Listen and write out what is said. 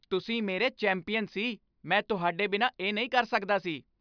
ਤੁਸੀਂ ਮੇਰੇ ਚੈਂਪੀਅਨ ਸੀ! ਮੈਂ ਤੁਹਾਡੇ ਬਿਨਾਂ ਇਹ ਨਹੀਂ ਕਰ ਸਕਦਾ ਸੀ।